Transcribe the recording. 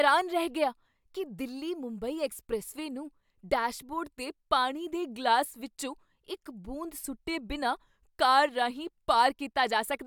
ਹੈਰਾਨ ਰਹਿ ਗਿਆ ਕੀ ਦਿੱਲੀ ਮੁੰਬਈ ਐਕਸਪ੍ਰੈਸਵੇਅ ਨੂੰ ਡੈਸ਼ਬੋਰਡ 'ਤੇ ਪਾਣੀ ਦੇ ਗਲਾਸ ਵਿੱਚੋਂ ਇੱਕ ਬੂੰਦ ਸੁੱਟੇ ਬਿਨਾਂ ਕਾਰ ਰਾਹੀਂ ਪਾਰ ਕੀਤਾ ਜਾ ਸਕਦਾ